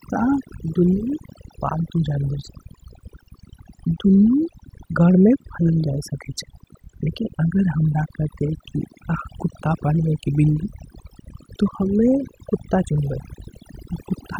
दूंनो पालतू जानवर छीये। दुनो घर में पलल जाए छीये। लेकिन अगर हमरा के कहे जाय। कि बिल्ली पालबो की कुत्ता त हमरा कुत्ता चुन बे।